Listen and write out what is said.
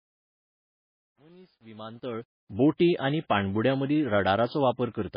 हय सारकें, मनीस विमानतळ, बोटी आनी पाणबुडयां मदीं रडाराचो वापर करतात.